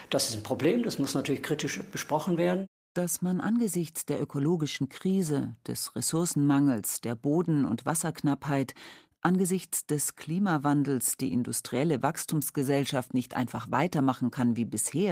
Das ist ein Problem, das muss natürlich kritisch besprochen werden. Dass man angesichts der ökologischen Krise, des Ressourcenmangels, der Boden- und Wasserknappheit, angesichts des Klimawandels die industrielle Wachstumsgesellschaft nicht einfach weitermachen kann wie bisher,